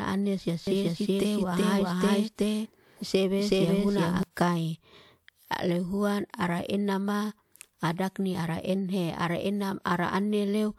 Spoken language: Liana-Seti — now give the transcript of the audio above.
anis siasis site wahaiste usewe swahuna akai. Leahuan ara ena ma, adakni ara enhe, ara ena, ara ane leu,